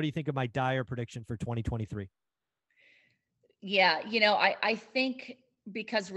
do you think of my dire prediction for 2023? Yeah, you know, I, I think because